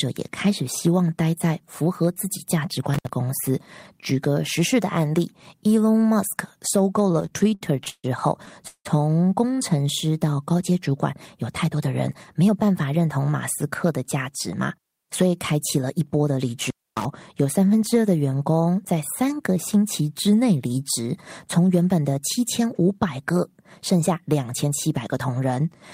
者也开始希望待在符合自己价值观公司。举个实事的案例，n 隆·马斯克收购了 Twitter 之后，从工程师到高阶主管，有太多的人没有办法认同马斯克的价值嘛？所以开启了一波的离职有三分之二的员工在三个星期之内离职，从原本的七千五百个，剩下两千七百个同仁。